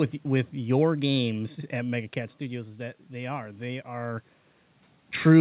with with your games at Mega Cat Studios is that they are they are